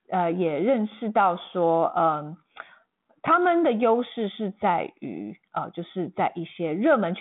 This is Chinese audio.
呃也认识到说，嗯。他们的优势是在于，呃，就是在一些热门